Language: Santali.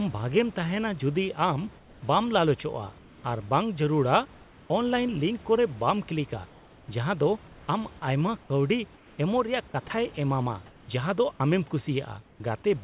ᱟᱢ ᱵᱷᱟᱜᱮᱢ ᱛᱟᱦᱮᱱᱟ ᱡᱩᱫᱤ ᱟᱢ ᱵᱟᱢ ᱞᱟᱞᱚᱪᱚᱜᱼᱟ ᱟᱨ ᱵᱟᱝ ᱡᱟᱹᱨᱩᱲᱟᱜ ᱚᱱᱞᱟᱭᱤᱱ ᱞᱤᱝᱠ ᱠᱩᱨᱮ ᱵᱟᱱ ᱠᱞᱤᱠᱟ ᱡᱟᱦᱟ ᱫᱚ ᱟᱢ ᱟᱭᱢᱟ ᱠᱟᱹᱣᱰᱤ ᱮᱢᱚᱜ ᱨᱮᱭᱟᱜ ᱠᱟᱛᱷᱟᱭ ᱮᱢᱟᱢᱟ ᱡᱟᱦᱟᱸᱫᱚ ᱟᱢᱮᱢ ᱠᱩᱥᱤᱭᱟᱜᱼᱟ᱾ (ᱜᱟᱛᱮ